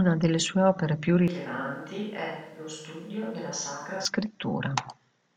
delle sue opere più rilevanti è "Lo studio della sacra scrittura".